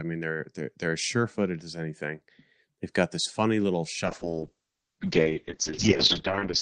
I mean, they're they're they're as sure footed as anything they've got this funny little shuffle gait. It's it's yes. the, the, darndest